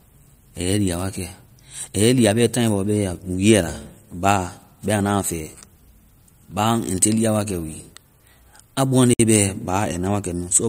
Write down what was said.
a yɛ ii lia wakɛ. A yɛ ii lia bɔ bɛ taai bɔ bɛ ai beya wuuɛ a, ba. Bɛma na fɛ. Ba a ŋ anuty lia wakɛ wi. A bɔaŋnde bɛ, ba ai na wakɛ nu. so